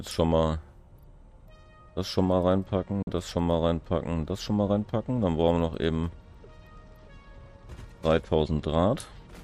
jetzt schon mal das schon mal reinpacken, das schon mal reinpacken, das schon mal reinpacken. Dann brauchen wir noch eben 3000 Draht.